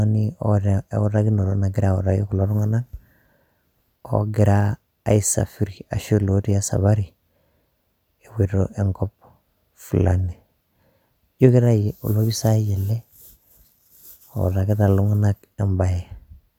oltungani ota ewutakinoto, nangira autaki kulo tunganak ongira aisafiri ashu loti esafari epoito enkop fulani ijio kitayu a olopisai ele outakita iltungana embae.